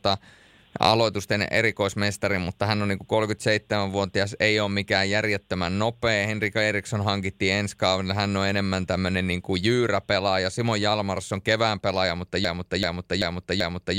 aloitusten erikoismestari, mutta hän on niin 37-vuotias, ei ole mikään järjettömän nopea. Henrika Eriksson hankittiin ensi kaudella, hän on enemmän tämmöinen niin kuin jyyräpelaaja. Simo Jalmars on kevään pelaaja, mutta